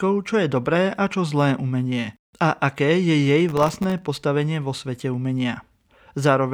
čo je dobré a čo zlé umenie a aké je jej vlastné postavenie vo svete umenia. Zároveň